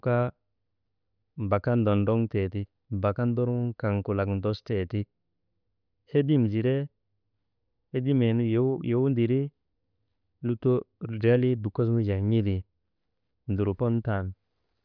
kaa mbaka ndonroŋtee ti, mbaka ndorŋun kaŋ kulak ndosteeti hedime zire hedimeenu « hesitation» yow ndiri «hesitation» riyalii dukosnu jaa n̰ilii ndurbontan.